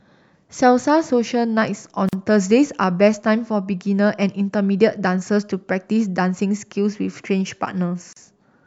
salsa social nights on Thursdays are best time for beginner and intermediate dancers to practice dancing skills with strange partners